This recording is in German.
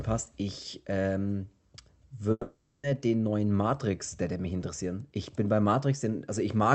reinpasst. Ich ähm, würde den neuen Matrix, der, der mich interessieren. Ich bin bei Matrix, denn, also ich mag